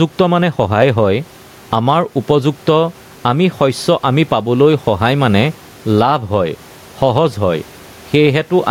মানে সহায় হয়, আমাৰ উপযুক্ত আমি শস্য আমি পাবলৈ সহায় মানে লাভ হয়, সহজ হয়, সেইহেতু